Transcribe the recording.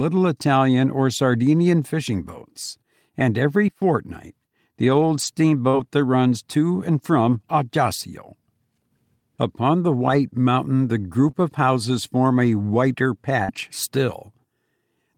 little Italian or Sardinian fishing boats, and every fortnight the old steamboat that runs to and from Ajaccio. Upon the white mountain, the group of houses form a whiter patch still,